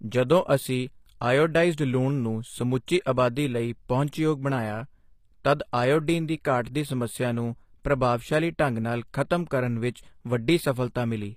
ਜਦੋਂ ਅਸੀਂ ਆਇਓਡਾਈਜ਼ਡ ਲੂਣ ਨੂੰ ਸਮੁੱਚੀ ਆਬਾਦੀ ਲਈ ਪਹੁੰਚਯੋਗ ਬਣਾਇਆ, ਤਦ ਆਇਓਡੀਨ ਦੀ ਘਾਟ ਦੀ ਸਮੱਸਿਆ ਨੂੰ ਪ੍ਰਭਾਵਸ਼ਾਲੀ ਢੰਗ ਨਾਲ ਖਤਮ ਕਰਨ ਵਿੱਚ ਵੱਡੀ ਸਫਲਤਾ ਮਿਲੀ।